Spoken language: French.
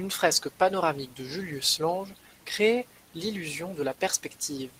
Une fresque panoramique de Julius Lange créait l'illusion de la perspective.